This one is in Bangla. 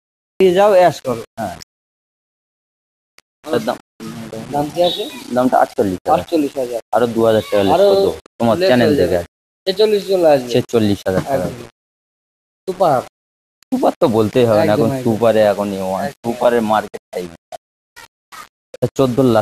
চালিয়ে যাও অ্যাশ করো হ্যাঁ দাম দাম দামটা আটচল্লিশ আটচল্লিশ হাজার আরো দু হাজার টাকা তোমার চ্যানেল চলে ছেচল্লিশ হাজার টাকা সুপার সুপার তো বলতেই হবে না এখন সুপারে এখন এ ওয়ান সুপারের মার্কেট টাই বিশাল এটা চোদ্দ